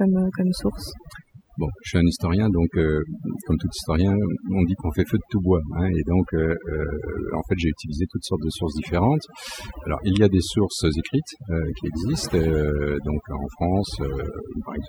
comme source Bon, je suis un historien, donc euh, comme tout historien, on dit qu'on fait feu de tout bois. Hein, et donc, euh, euh, en fait, j'ai utilisé toutes sortes de sources différentes. Alors, il y a des sources écrites qui existent. donc, en France, par